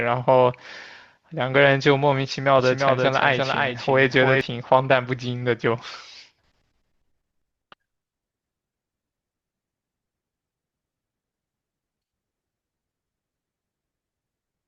然后两个人就莫名其妙的产生了爱情，我也觉得挺荒诞不经的，就，